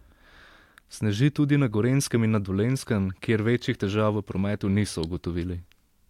Sneži tudi na Gorenjskem in na Dolenjskem, kjer večjih težav v prometu niso ugotovili.